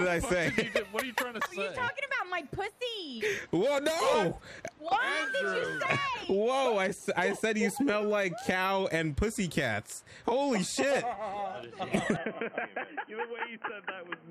did I say? Did what are you trying to are say? Are you talking about my pussy? Whoa, no! What did you say? Whoa, I, I said you smell like cow and pussy cats. Holy shit! the way you said that was